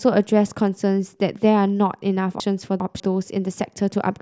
address concerns that there are not enough options for those in the sector to upgrade